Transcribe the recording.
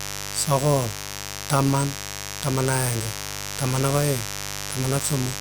sogol, taman, taman akenge, taman ak' aeng, taman ak somok,